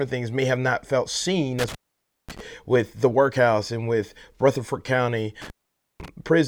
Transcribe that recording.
things may have not felt seen with the workhouse and with Rutherford County prisons.